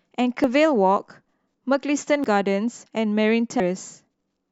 Anchorvale Walk Mugliston Gardens and Merryn Terrace